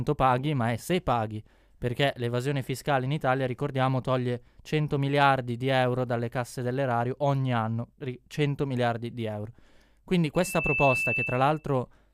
paghi, ma è se paghi perché l'evasione fiscale in Italia, ricordiamo, toglie 100 miliardi di euro dalle casse dell'erario ogni anno, 100 miliardi di euro. Quindi questa proposta, che tra l'altro